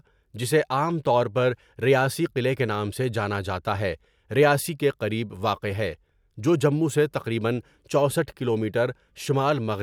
جسے عام طور پر ریاسی قلعہ کے نام سے جانا جاتا ہے، ریاسی کے قریب واقع ہے، جو جموں سے تقریباً چوسٹھ کلومیٹر شمال